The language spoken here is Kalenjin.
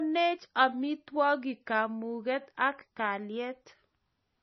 Koneech amitwogik kamuget ak kalyet